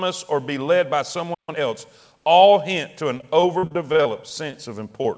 or be led by someone else all hint to an overdeveloped sense of importance.